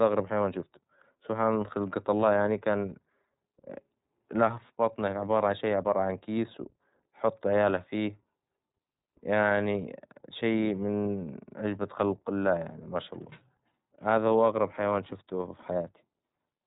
أغرب حيوان شفته، سبحان خلقة الله يعني كان له في بطنه عبارة عن شيء عبارة عن كيس يحط عياله فيه، يعني شيء من عجبة خلق الله يعني ما شا الله، هذا هو أغرب حيوان شفته في حياتي،